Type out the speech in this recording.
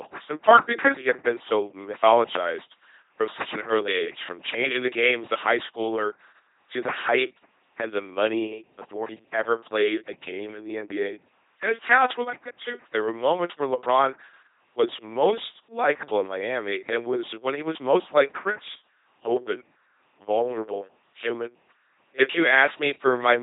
of this. In part because he had been so mythologized from such an early age, from changing the game as a high schooler to the hype and the money before he ever played a game in the NBA. And his talents were like that too. There were moments where LeBron was most likable in Miami and was when he was most like Chris open, vulnerable, human. If you ask me for my